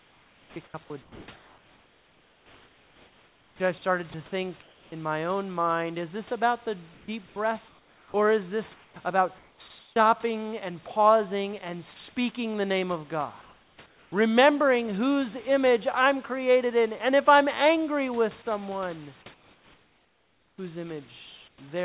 Take a couple of deep breaths. Which I've started to think in my own mind is this about the deep breaths, or is this about stopping and pausing and speaking the name of God? Remembering whose image I'm created in, and if I'm angry with someone, whose image they're